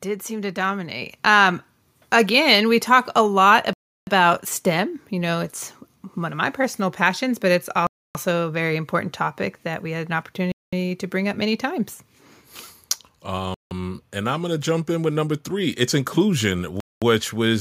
did seem to dominate. Um, again, we talk a lot about STEM. You know, it's one of my personal passions, but it's also a very important topic that we had an opportunity to bring up many times. Um, and I'm going to jump in with number three. It's inclusion, which was